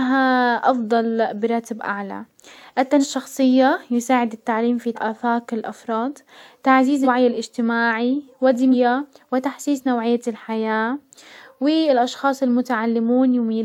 لكنها افضل براتب اعلى. التنمية الشخصية يساعد التعليم في توسيع افاق الافراد، تعزيز الوعي الاجتماعي والديمقراطية وتحسيس نوعية الحياة، والاشخاص المتعلمون يميلون